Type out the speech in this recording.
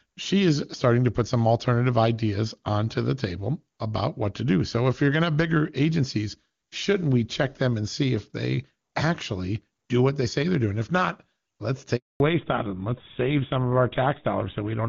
She is starting to put some alternative ideas onto the table about what to do. So if you're going to have bigger agencies, shouldn't we check them and see if they actually do what they say they're doing? If not, let's take waste out of them. Let's save some of our tax dollars so we don't